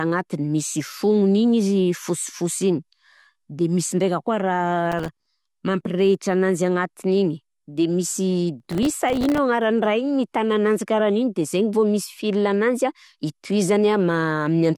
agnatiny misy fognon'igny izy misy fosifosy igny, de misy ndraika koa raha mampirehitra ananjy agnatiny igny de misy douille sa ino agnaran'ny raha igny mitana ananjy karahan'igny de zay vô misy fil ananjy an itohizany an man- amin'ny